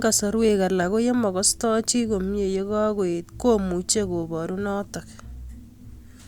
Eng'kasarwek alak ko ye makastoi chii komie ye kakoet komuchi koparu notok